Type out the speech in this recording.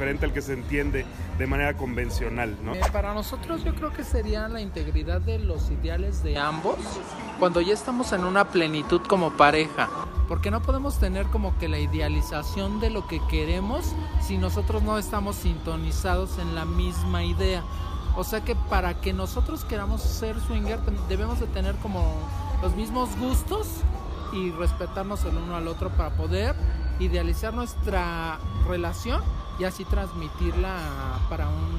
diferente al que se entiende de manera convencional, ¿no? Eh, para nosotros yo creo que sería la integridad de los ideales de ambos cuando ya estamos en una plenitud como pareja. Porque no podemos tener como que la idealización de lo que queremos si nosotros no estamos sintonizados en la misma idea. O sea que para que nosotros queramos ser swinger debemos de tener como los mismos gustos y respetarnos el uno al otro para poder idealizar nuestra relación y así transmitirla para un